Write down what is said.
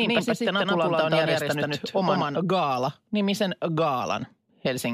niinpä sitten Apulanta on järjestänyt oman Gaala-nimisen gaalan Helsingissä